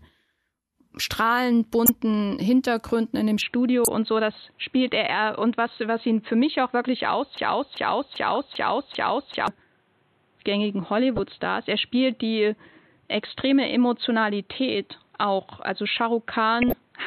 strahlend bunten Hintergründen in dem Studio und so, das spielt er. Und was, was ihn für mich auch wirklich auszeichnet gängigen Hollywood-Stars. Er spielt die extreme Emotionalität auch. Also Shahrukh Khan